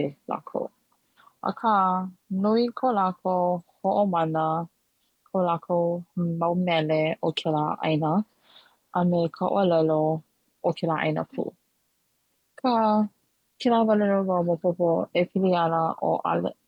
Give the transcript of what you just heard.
lakou aka nui ko lakou ho'omana, ko lakou mau mele o kela 'aina a me ka 'olelo o kela 'aina pu, aka kela wale no wau maopopo e pili ana 'ale